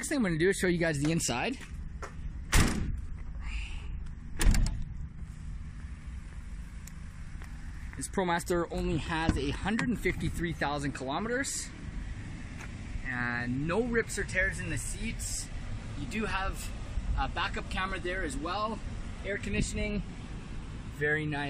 thing I'm gonna do is show you guys the inside. This ProMaster only has 153,000 kilometers and no rips or tears in the seats. You do have a backup camera there as well, air conditioning, very nice,